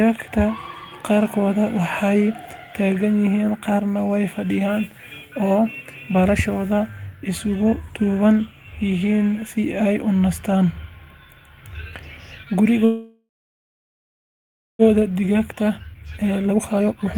Digaagga qaarkood waxay taagan yihiin, qaarna way fadhiyan oo baalashooda isugu duuban yihiin si ay u nastaan. Guriga digaagga lagu hayo wuxuu